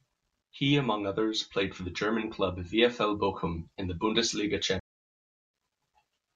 He among others played for the German club VfL Bochum in the Bundesliga championship.